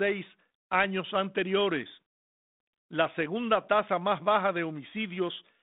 años anteriores. La segunda tasa más baja de homicidios